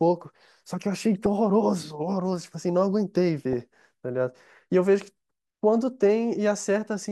pouco, só que eu achei tão horroroso, horroroso, tipo assim, não aguentei ver, tá ligado? E eu vejo que quando tem e acerta, assim,